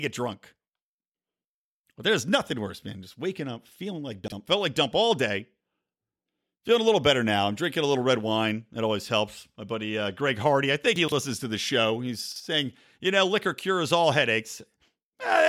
it drunk. But there's nothing worse, man. Just waking up feeling like dump. Felt like dump all day. Feeling a little better now. I'm drinking a little red wine. That always helps. My buddy uh, Greg Hardy, I think he listens to the show. He's saying, you know, liquor cures all headaches. Eh, that's